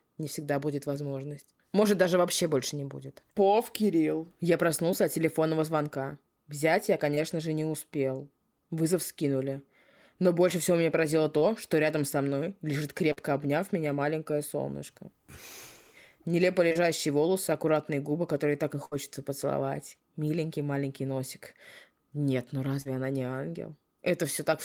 не всегда будет возможность. Может, даже вообще больше не будет. Пов, Кирилл. Я проснулся от телефонного звонка. Взять я, конечно же, не успел. Вызов скинули. Но больше всего меня поразило то, что рядом со мной лежит крепко обняв меня маленькое солнышко. Нелепо лежащие волосы, аккуратные губы, которые так и хочется поцеловать. Миленький маленький носик. Нет, ну разве она не ангел? Это все так в